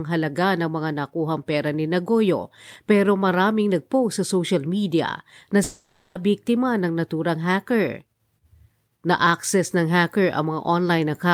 halaga ng mga nakuhang pera ni Nagoyo pero maraming nagpost sa social media na nabiktima ng naturang hacker. Na-access ng hacker ang mga online